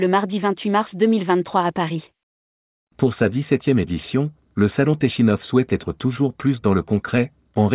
le mardi 28 mars 2023 à Paris. Pour sa 17e édition, le salon Techinov souhaite être toujours plus dans le concret, en